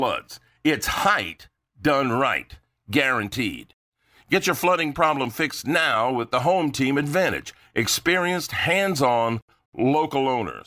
floods. It's height done right, guaranteed. Get your flooding problem fixed now with the Home Team Advantage. Experienced, hands on, local owners